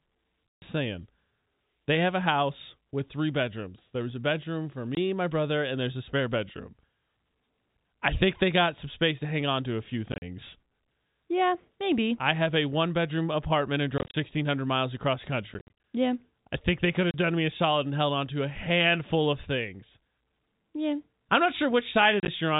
Just saying. They have a house with three bedrooms. There's a bedroom for me, my brother, and there's a spare bedroom. I think they got some space to hang on to a few things. Yeah, maybe. I have a one bedroom apartment and drove 1,600 miles across country. Yeah. I think they could have done me a solid and held on to a handful of things. Yeah. I'm not sure which side of this you're on